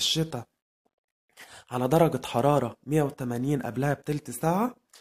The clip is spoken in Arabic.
الشتاء على درجة حرارة 180 قبلها بتلت ساعة